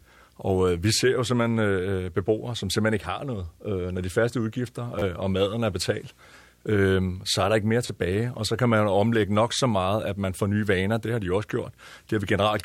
Og øh, vi ser jo simpelthen øh, beboere, som simpelthen ikke har noget, øh, når de faste udgifter øh, og maden er betalt øh, så er der ikke mere tilbage. Og så kan man omlægge nok så meget, at man får nye vaner. Det har de også gjort. Det har vi generelt